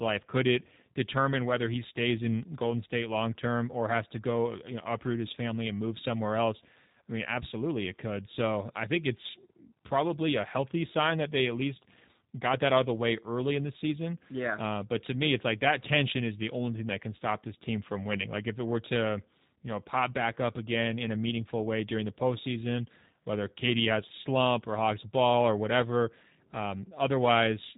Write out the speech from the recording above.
life? Could it determine whether he stays in Golden State long term or has to go you know, uproot his family and move somewhere else? I mean, absolutely it could. So I think it's probably a healthy sign that they at least got that out of the way early in the season. Yeah. Uh, but to me, it's like that tension is the only thing that can stop this team from winning. Like, if it were to you know, pop back up again in a meaningful way during the postseason, whether KD has a slump or hogs a ball or whatever. Um, otherwise,